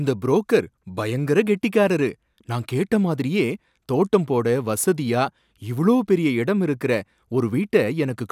இந்த புரோக்கர் பயங்கர கெட்டிக்காரரு, நான் கேட்ட மாதிரியே தோட்டம் போட வசதியா இவ்ளோ பெரிய இடம் இருக்குற ஒரு வீட்ட எனக்கு